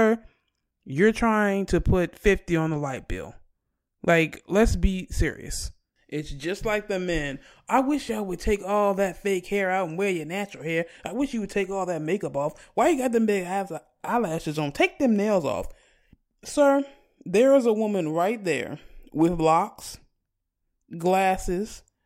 you're trying to put 50 on the light bill. Like, let's be serious. It's just like the men. I wish y'all would take all that fake hair out and wear your natural hair. I wish you would take all that makeup off. Why you got them big eyelashes on? Take them nails off. Sir, there is a woman right there with locks, glasses,